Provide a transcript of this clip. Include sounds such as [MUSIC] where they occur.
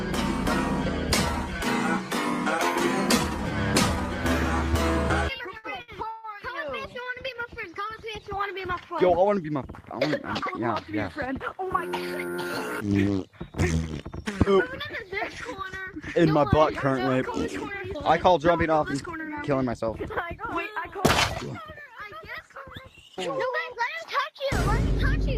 Yo, I want to be my. I want. I yeah, love be yeah. friend. Oh my god. Mm. In no, my butt currently. I call jumping off and killing myself. Wait, [LAUGHS] I call. No, let him touch you. Let him touch